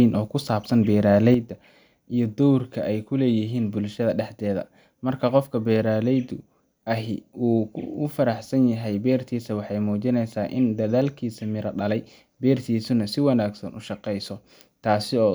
oo kuu sabsaan beraleyda iyo dorkaa eyku leyihiin bulshadaa dexdeda. marka qofka beraleyda ahii uu u faraxsan yahay bertiisa waxey muujineysa iin dadalkiisa miira dhaalay bertisana sii wanagsan uu shaqeyso taasi oo